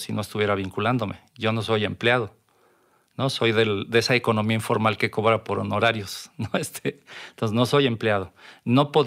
si no estuviera vinculándome. Yo no soy empleado, ¿no? Soy de esa economía informal que cobra por honorarios, ¿no? Este, entonces no soy empleado. No